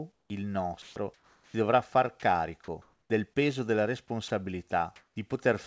il nostro si dovrà far carico del peso della responsabilità di poter